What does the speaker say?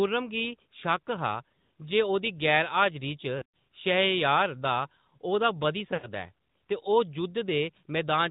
खुर्रम गी शक्क हा जे ओह्‌‌‌दी गैर-हाजरी च शहरयार दा औह्‌दा बधी सकदा ऐ ते ओह्‌‌ जुद्ध दे मैदान